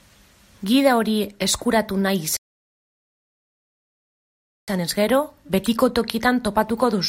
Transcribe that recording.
Gida hori eskuratu nahi izanez gero, betiko tokietan topatuko